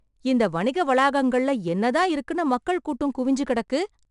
இந்த வணிக வளாகங்கள்ல என்ன தான் இருக்குன்னு மக்கள் கூட்டம் குவிஞ்சு கிடக்கு.